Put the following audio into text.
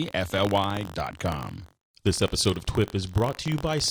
F L Y dot com. This episode of TWIP is brought to you by